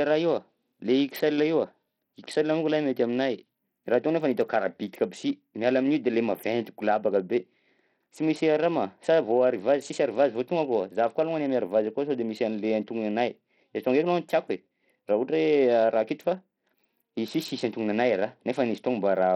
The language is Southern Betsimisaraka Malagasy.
raha io a? Le XL io a? XL manko lahy mety aminahy, raha toy nefa hitako karaha bitika aby si, miala amin'io de le maventy golabaka be. Sy misy araha ma? Sa vao arivazy, sisy arivazy vao tonga akao? Zahavo koa alongany amin'ny arivazy akao sao de misy an'le antognona anahy, izy toy ndraika aloha tiako e raha ohatra hoe araha aketo fa izy si sisy antognona anahy raha nefany izy tony mba raha